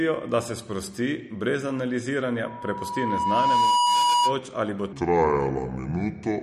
da se sprosti, brez analiziranja prepusti neznanemu, ne vedoč, ali bo trajala minuto